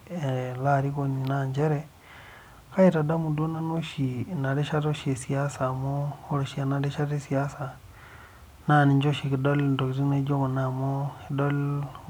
ee ele arikoni, naa inchere aitadamu duo nanu oshi ina rishata oshi e siasa, amu ore oshi ina rishata e siasa naa ninche oshi kidol intokitin naijo kuna amu adol